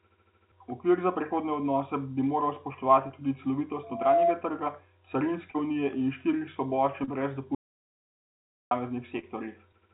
Okvir za prihodnje odnose bi moral spoštovati tudi celovitost notranjega trga, carinske unije in štirih svoboščin brez dopuščanja posameznih sektorjih.